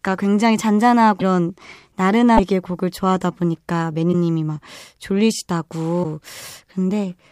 굉장히 잔잔하고 이런 나른한 분위기의 곡을 좋아하다 보니까 매니저님이 막 졸리시다고. 근데